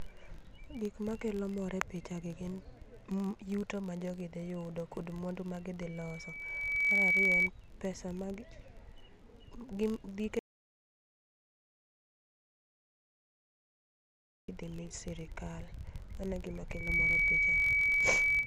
Gik makelo mor e pichagi gin yuto ma jogi dhi yudo kod mwandu ma gidhi loso. Mar ariyo en pesa, dhi kidhi mi sirikal. Mano e gima kelo mor e pichani.